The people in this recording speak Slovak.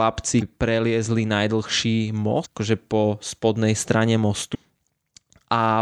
chlapci, preliezli najdlhší most, akože po spodnej strane mostu a